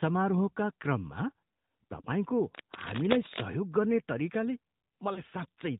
समारोहका क्रममा तपाईँको हामीलाई सहयोग गर्ने तरिकाले मलाई साँच्चै